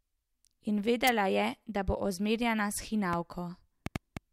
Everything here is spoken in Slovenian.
In vedela je, da bo ozmerjana s hinavko.